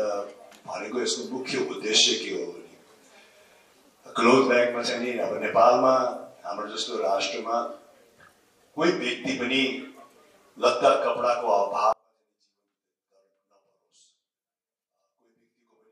भनेको यसको मुख्य उद्देश्य के हो भने क्लोथ ब्याङ्कमा चाहिँ नि अब नेपालमा हाम्रो जस्तो राष्ट्रमा कोही व्यक्ति पनि लत्ता कपडाको अभावमा चाहिँ जीवन गर्न नपरोस् कोही व्यक्तिको पनि